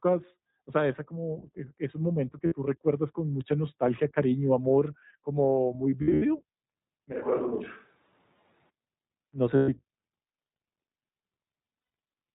épocas, o sea, esa como, es un momento que tú recuerdas con mucha nostalgia, cariño, amor, como muy vivido, me acuerdo mucho. No sé si,